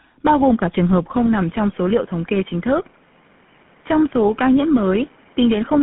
bao gồm cả trường hợp không nằm trong số liệu thống kê chính thức. Trong số ca nhiễm mới, tính đến 0